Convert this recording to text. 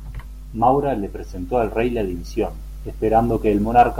Maura le presentó al rey la dimisión, esperando que el monarca